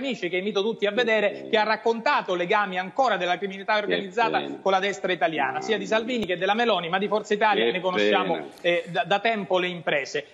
amici, che invito tutti a vedere, che ha raccontato legami ancora della criminalità organizzata con la destra italiana, sia di Salvini che della Meloni, ma di Forza Italia che ne conosciamo eh, da, tempo le imprese.